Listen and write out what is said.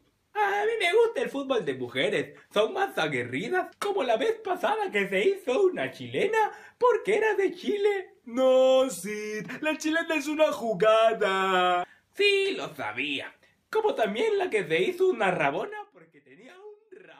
A mí me gusta el fútbol de mujeres, son más aguerridas, como la vez pasada que se hizo una chilena porque era de Chile. No, Sid, la chilena es una jugada. Sí, lo sabía. Como también la que se hizo una rabona porque tenía un rabaz.